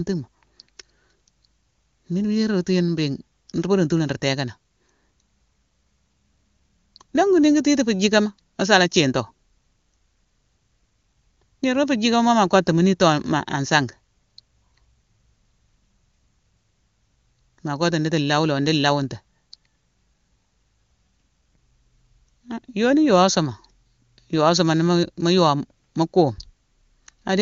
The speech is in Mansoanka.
mo. Mmide yune i rotu yune mbéghine, ruu boodone tuudu la nruu tééka nangh. Dongu ningi titane fu jickama mu sa la yhinto. Niirma fu jickama mo ma kottu, mu nitto man nsangama. Ma kottu ndhiti lawo lo ndi lawo ntingh. han yoni yowosma, yowosma ni mu-yom-mu kuume, a